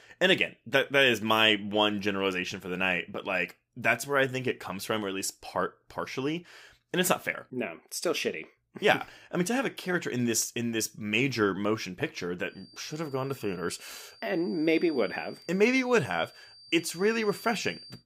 and again, that that is my one generalization for the night, but like that's where I think it comes from, or at least part partially, and it's not fair. No, it's still shitty. yeah, I mean to have a character in this in this major motion picture that should have gone to theaters, and maybe would have, and maybe would have. It's really refreshing. The